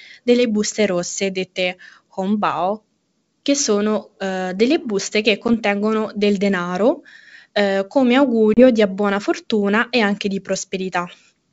delle buste rosse dette honbao che sono eh, delle buste che contengono del denaro eh, come augurio di buona fortuna e anche di prosperità.